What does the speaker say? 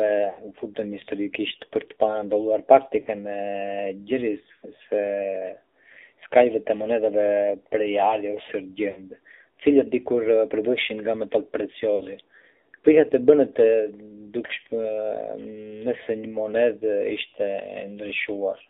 të quajtura "vija", u futën historikisht për të parandaluar praktikën e gërryerjes së skajeve të monedhave prej ari ose argjendi, të cilat dikur përbëheshin nga metale të preziosi. Vijat e bënin të dukshme nëse një monedhë ishte ndryshuar.